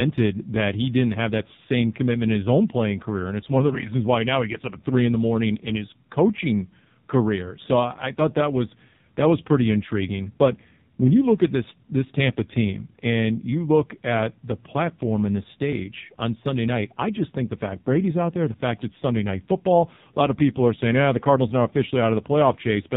lamented that he didn't have that same commitment in his own playing career, and it's one of the reasons why now he gets up at three in the morning in his coaching career. So I, thought that was that was pretty intriguing. But when you look at this this Tampa team and you look at the platform and the stage on Sunday night, I just think the fact Brady's out there, the fact it's Sunday night football, a lot of people are saying, "Ah, the Cardinals are now officially out of the playoff chase," but